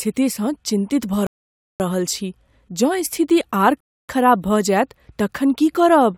स्थितिसँ चिन्तित भऽ रहल छी। जँ स्थिति आर खराब भऽ जायत तखन की करब?